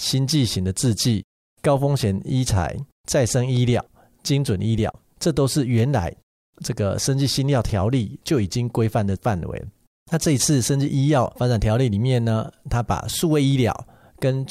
新剂型的制剂、高风险医材、再生医疗、精准医疗，这都是原来。这个生技新药条例就已经规范的范围，那这一次生技医药发展条例里面呢，它把数位医疗跟